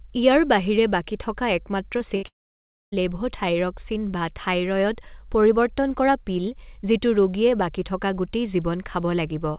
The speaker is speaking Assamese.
ইয়াৰ বাহিৰে বাকী থকা একমাত্ৰ চিকিৎসা লেভ'থাইৰ'ক্সিন, বা থাইৰয়ড পৰিৱৰ্তন কৰা পিল যিটো ৰোগীয়ে বাকী থকা গোটেই জীৱন খাব লাগিব।